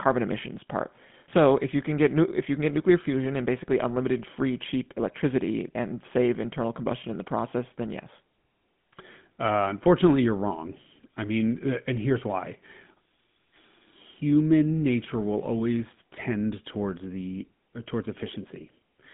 carbon emissions part so if you can get nu- if you can get nuclear fusion and basically unlimited free cheap electricity and save internal combustion in the process, then yes. Uh, unfortunately, you're wrong. I mean, uh, and here's why. Human nature will always tend towards the uh, towards efficiency,